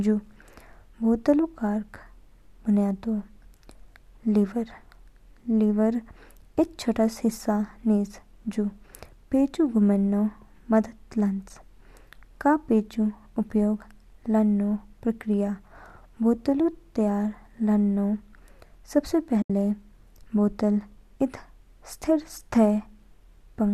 जू बोतलऊ कॉर्क बयोतो। लीवर, लीवर इद छोटस हिस्सा निज जू पेचऊ घुमनो मदद लान्च। कागपेचऊ उपयोग लानो प्रक्रिया। बोतलऊ तैयार लानो सबसे पहले, बोतल इद स्थिर सतह पंग